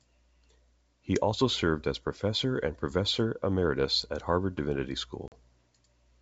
He also served as professor and professor emeritus at Harvard Divinity School.